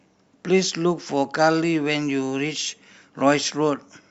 please look for Karlie when you reach Rosyth Road